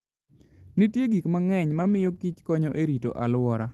Nitie gik mang'eny mamiyo Kich konyo e rito alwora.